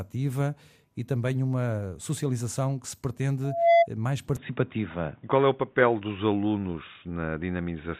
ativa e também uma socialização que se pretende eh, mais participativa. Qual é o papel dos alunos na dinamização